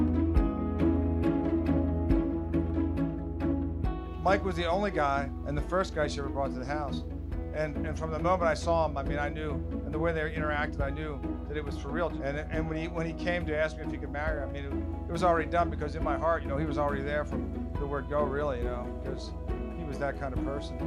Mike was the only guy and the first guy she ever brought to the house. And, and from the moment I saw him, I mean, I knew, and the way they interacted, I knew that it was for real. And, and when, he, when he came to ask me if he could marry her, I mean, it, it was already done because in my heart, you know, he was already there from the word go, really, you know, because he was that kind of person.